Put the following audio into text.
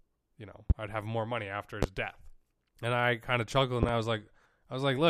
You know, I'd have more money after his death. And I kind of chuckled and I was like, I was like, look,